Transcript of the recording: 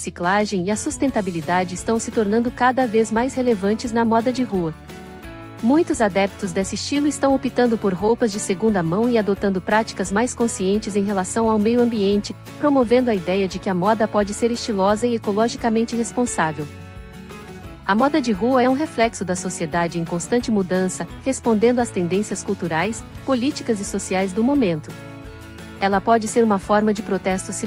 reciclagem e a sustentabilidade estão se tornando cada vez mais relevantes na moda de rua. Muitos adeptos desse estilo estão optando por roupas de segunda mão e adotando práticas mais conscientes em relação ao meio ambiente, promovendo a ideia de que a moda pode ser estilosa e ecologicamente responsável. A moda de rua é um reflexo da sociedade em constante mudança, respondendo às tendências culturais, políticas e sociais do momento. Ela pode ser uma forma de protesto